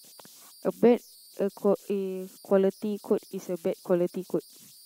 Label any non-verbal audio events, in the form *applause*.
a bad a *unintelligible* quality code is a bad quality code